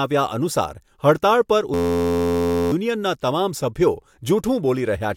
જણાવ્યા અનુસાર, હડતાળ પર યુનિયનના તમામ સભ્યો જૂઠું બોલી રહ્યા